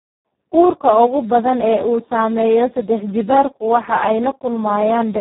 Uurka ugu badan ee uu saameeyo saddex-jibbaarku waxa ay ku lumiyaan